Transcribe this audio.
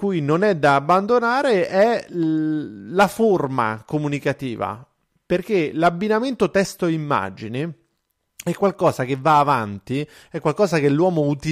cui non è da abbandonare è l- la forma comunicativa, perché l'abbinamento testo-immagini è qualcosa che va avanti, è qualcosa che l'uomo